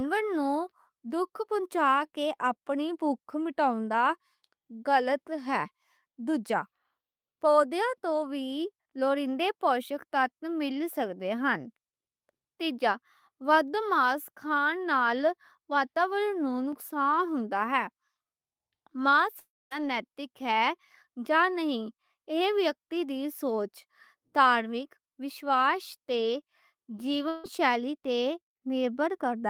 نوں دُکھ پہنچا کے اپنی بھکھ مٹاؤندا غلط ہے۔ دو جا، پودے توں وی لوڑین دے پوشک تَت مل سکدے نیں۔ تِجّا، ودھ ماس کھان نال واتاورن نوں نقصان ہوندا ہے۔ ماس نیتک ہے جا نہیں، ایہ بندہ دی سوچ، طریق، وشواش تے، جیون شَیلی تے نِربھر کر